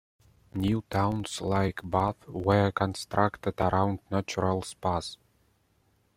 New towns, like Bath, were constructed around natural spas.